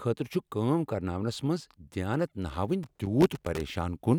خٲطرٕ چُھ كٲم كرناونس منز دیانت نہٕ ہاوٕنۍ تیوٗت پریشان کُن ۔